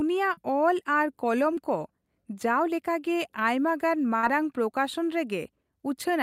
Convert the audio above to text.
ᱩᱱᱤᱭᱟᱜ ᱚᱞ ᱟᱨ ᱠᱚᱞᱚᱢ ᱠᱚ ᱡᱟᱣ ᱞᱮᱠᱟᱜᱮ ᱟᱭᱢᱟᱜᱟᱱ ᱢᱟᱨᱟᱝ ᱯᱨᱚᱠᱟᱥᱚᱱ ᱨᱮᱜᱮ ᱩᱪᱷᱟᱹᱱ